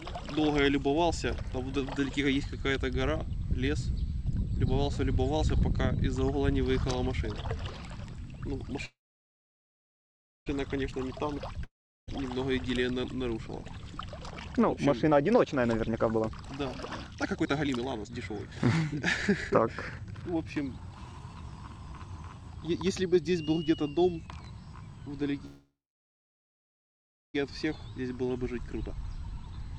Долго я любовался, там вдалеке есть какая-то гора, лес. Любовался, любовался, пока из-за угла не выехала машина. Ну, машина, конечно, не танк, немного идиллия нарушила. Ну, общем, машина одиночная наверняка была. Да, да какой-то галимый ланос дешевый. Так. Ну, в общем, если бы здесь был где-то дом, вдалеке от всех, здесь было бы жить круто.